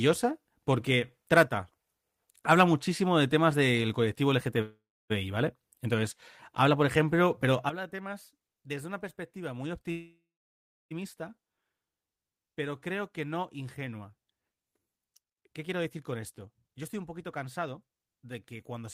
maravillosa porque trata, habla muchísimo de temas del colectivo LGTBI, ¿vale? Entonces, habla, por ejemplo, pero habla de temas desde una perspectiva muy optimista, pero creo que no ingenua. ¿Qué quiero decir con esto? Yo estoy un poquito cansado de que cuando se hace una representación del